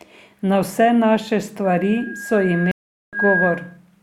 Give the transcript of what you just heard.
Na vse naše stvari so imeli odgovor.